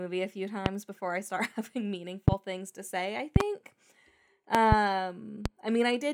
movie a few times before I start having meaningful things to say. I think. Um, I mean, I did